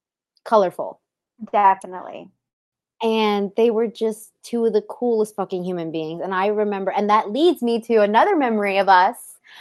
colorful. Definitely. And they were just two of the coolest fucking human beings. And I remember, and that leads me to another memory of us.